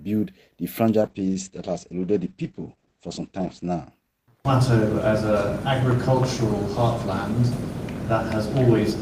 build the fragile peace that has eluded the people for some time now. Plateau as an agricultural heartland that has always